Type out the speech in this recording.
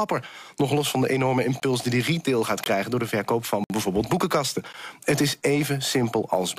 klapper. Nog los van de enorme impuls die de retail gaat krijgen door de verkoop van bijvoorbeeld boekenkasten. Het is even simpel als